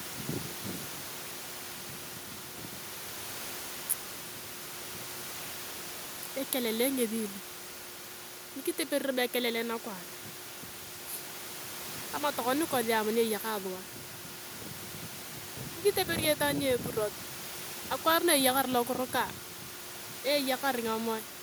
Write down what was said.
Ekelele igesi loko, nyikiteperi robo ekelele nakwaare, kama tokona nikosi ni egakae sua, nyikiteri iyong itaan ni epurot. Avwaar na eyakar lokuruka, na eyakar ngamoa,